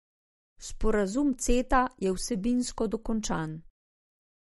Sporazum Ceta je vsebinsko dokončan.